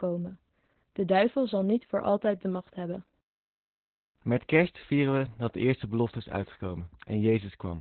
komen. De duivel zal niet voor altijd de macht hebben. Met kerst vieren we dat de eerste belofte is uitgekomen en Jezus kwam.